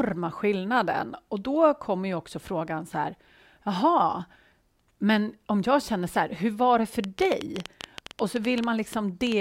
skillnaden. Och då kommer ju också frågan så här, jaha, men om jag känner så här, hur var det för dig? Och så vill man liksom